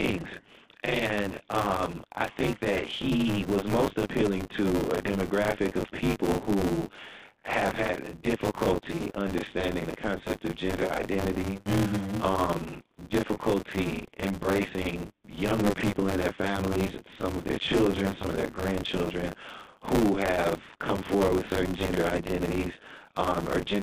things. And um, I think that he was most appealing to a demographic of people who have had difficulty understanding the concept of gender identity, mm-hmm. um, difficulty embracing younger people in their families, some of their children, some of their grandchildren who have come forward with certain gender identities um, or gender